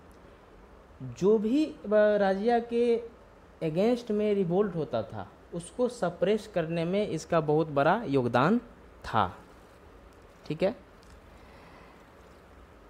जो भी राजिया के अगेंस्ट में रिवोल्ट होता था उसको सप्रेस करने में इसका बहुत बड़ा योगदान था ठीक है